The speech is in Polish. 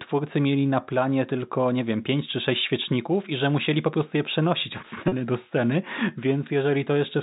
twórcy mieli na planie tylko, nie wiem, 5 czy 6 świeczników i że musieli po prostu je przenosić od sceny do sceny, więc jeżeli to jeszcze